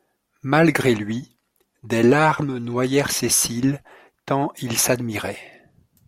Malgré lui, des larmes noyèrent ses cils, tant il s'admirait.